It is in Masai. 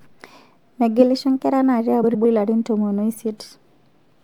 Megelisho nkera natii abori larin tomon osiet